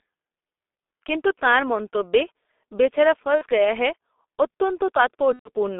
কিন্তু তাঁর মন্তব্যে "বেচারা ফাঁস গয়া হ্যায়" অত্যন্ত তাৎপর্যপূর্ণ